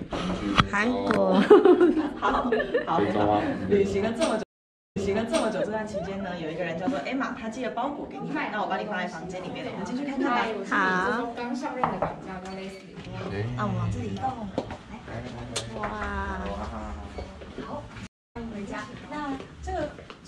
韩国。好，好，旅行了这么久，这段期间呢，有一个人叫做艾玛，他寄了包裹给你，那我帮你放在房间里面了，我们进去看看吧。好。上任的管我们往这里移动。哇。好，欢迎回家。那这个